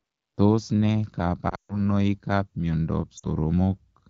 Tos ne kabarunoik ap miondoop soromok?